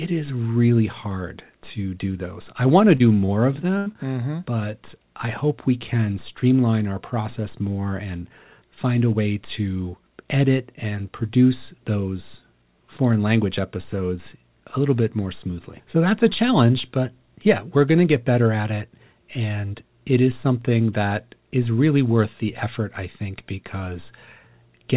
It is really hard to do those. I want to do more of them, mm-hmm. but I hope we can streamline our process more and find a way to edit and produce those foreign language episodes a little bit more smoothly. So that's a challenge, but yeah, we're going to get better at it. And it is something that is really worth the effort, I think, because